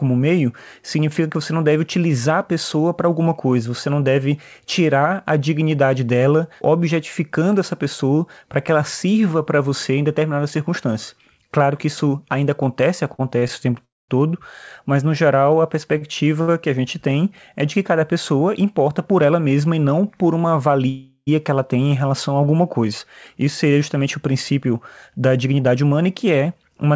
como um meio significa que você não deve utilizar a pessoa para alguma coisa, você não deve tirar a dignidade dela, objetificando essa pessoa para que ela sirva para você em determinada circunstância. Claro que isso ainda acontece, acontece o tempo todo, mas no geral a perspectiva que a gente tem é de que cada pessoa importa por ela mesma e não por uma valia que ela tem em relação a alguma coisa. Isso seria justamente o princípio da dignidade humana e que é uma